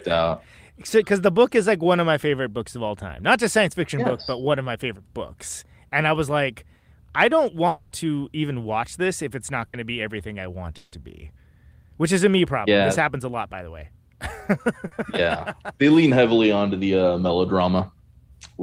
out. Because the book is like one of my favorite books of all time, not just science fiction yes. book, but one of my favorite books. And I was like, I don't want to even watch this if it's not going to be everything I want it to be, which is a me problem. Yeah. This happens a lot, by the way. yeah, they lean heavily onto the uh, melodrama,